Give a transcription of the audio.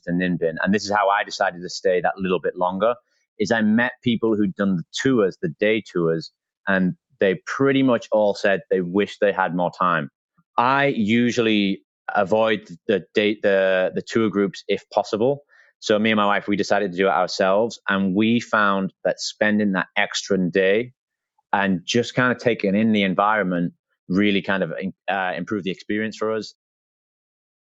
to Ninh Binh, and this is how I decided to stay that little bit longer. Is I met people who'd done the tours, the day tours, and they pretty much all said they wish they had more time. I usually avoid the date the the tour groups if possible. So me and my wife we decided to do it ourselves, and we found that spending that extra day and just kind of taking in the environment really kind of uh, improve the experience for us.